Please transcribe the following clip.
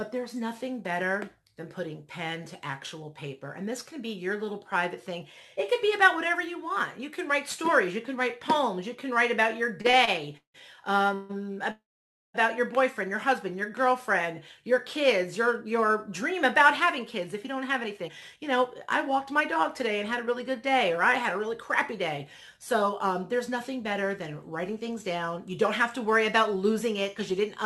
but there's nothing better than putting pen to actual paper. And this can be your little private thing. It can be about whatever you want. You can write stories. You can write poems. You can write about your day, um, about your boyfriend, your husband, your girlfriend, your kids, your, your dream about having kids if you don't have anything. You know, I walked my dog today and had a really good day or I had a really crappy day. So um, there's nothing better than writing things down. You don't have to worry about losing it because you didn't